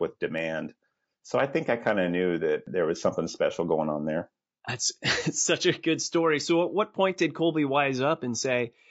with demand. So I think I kind of knew that there was something special going on there. That's such a good story. So at what point did Colby wise up and say,